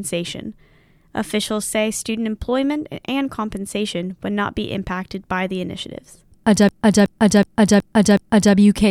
compensation. Officials say student employment and compensation would not be impacted by the initiatives. A WKU